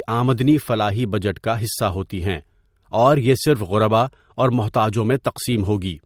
آمدنی فلاحی بجٹ کا حصّہ ہوتی ہیں اور یہ صرف غرباء اور محتاجوں میں تقسیم ہوگی.